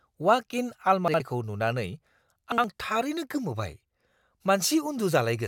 Walk-in आलमारिखौ नुनानै आं थारैनो गोमोबाय, मानसि उन्दुजालायगोन।